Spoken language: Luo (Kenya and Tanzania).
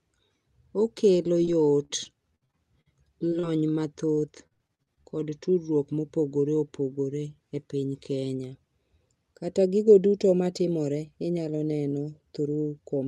,okelo yot, lony mathoth kod tudruok mopogore opogore e piny Kenya. kata gigo duto matimore inyalo neno through